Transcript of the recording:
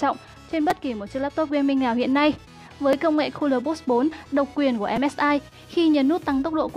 trọng trên bất kỳ một chiếc laptop gaming nào hiện nay. Với công nghệ Cooler Boost 4 độc quyền của MSI, khi nhấn nút tăng tốc độ